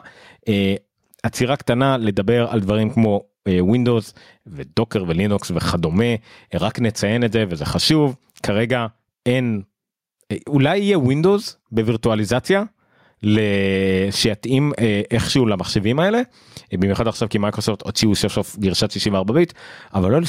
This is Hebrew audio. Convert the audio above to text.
uh, עצירה קטנה לדבר על דברים כמו אה, Windows ודוקר ולינוקס וכדומה, רק נציין את זה וזה חשוב, כרגע אין, אולי יהיה Windows בווירטואליזציה, שיתאים אה, איכשהו למחשבים האלה, במיוחד עכשיו כי מייקרוסופט הוציאו סוף סוף גרשת 64 ביט, אבל לא